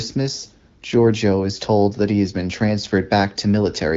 Christmas, Giorgio is told that he has been transferred back to military